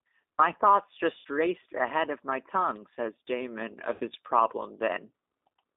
"My thoughts just raced ahead of my tongue", says Damon of his problem then.